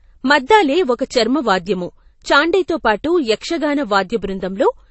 మద్దాలే ఒక చర్మవాద్యము, చాండేతో పాటు యక్షగాన వాద్యబృందంలో